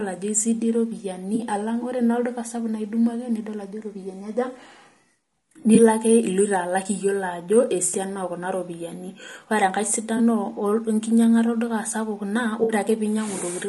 ajo eisidi iropiyiani lang ore naa olduka sapuk naa idumu ake nidol ajo ropiani aja ,nilo ake oloito alak iyiolo ajo esiana oo Kuna ropiani .ore enkae sidano enkinyangata olduka sapuk naa ore ake pee inyangu ntokiting